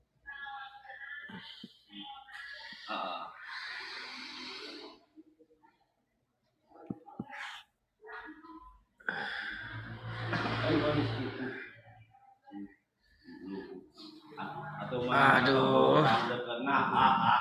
Uh, Aduh.